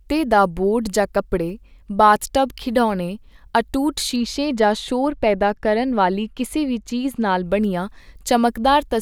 ਗੱਤੇ ਦਾ ਬੋਰਡ ਜਾਂ ਕੱਪੜੇ, ਬਾਥਟਬ ਖਿਡੌਣੇ, ਅਟੁੱਟ ਸ਼ੀਸ਼ੇ ਜਾਂ ਸ਼ੋਰ ਪੈਦਾ ਕਰਨ ਵਾਲੀ ਕਿਸੇ ਵੀ ਚੀਜ਼ ਨਾਲ ਬਣੀਆਂ ਚਮਕਦਾਰ